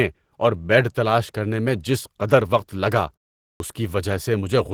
اور بیڈ تلاش کرنے میں جس قدر وقت لگا، اس کی وجہ سے مجھے